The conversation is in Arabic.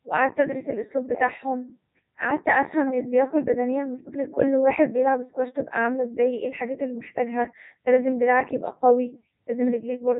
وقعدت أدرس الأسلوب بتاعهم قعدت أفهم اللياقة البدنية المفروض لكل واحد بيلعب سكواش تبقى عاملة ازاي ايه الحاجات اللي محتاجها فلازم دراعك يبقى قوي لازم رجليك برضو